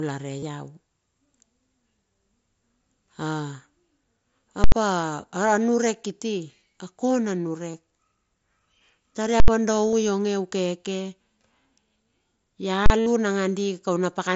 mula re lau, apa niurek kiti, a ko na niurek, taria va do u ionge ukeke. Ia lun nangandi kaun na pakana